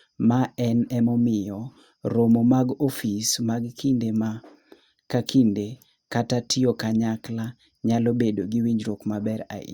Ma en emomiyo, romo mag ofis mag kinde ma kakinde kata tiyo kanyakla nyalo bedo gi winjruok maber